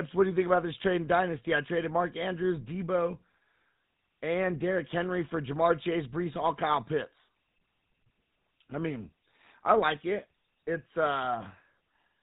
what do you think about this trade in Dynasty? I traded Mark Andrews, Deebo, and Derrick Henry for Ja'Marr Chase, Breece Hall, Kyle Pitts. I mean, I like it. It's uh